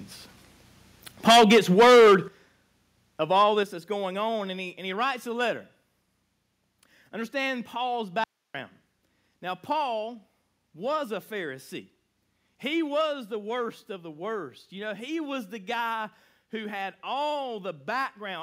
Paul gets word of all this that's going on, and he, and he writes a letter. Understand Paul's background. Now, Paul was a Pharisee. He was the worst of the worst. You know, he was the guy who had all the background,